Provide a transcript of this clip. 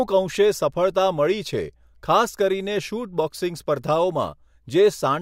અંશે સફળતા મળી છે, ખાસ કરીને શૂટ બોક્સિંગ સ્પર્ધાઓમાં, જે સાન્ડા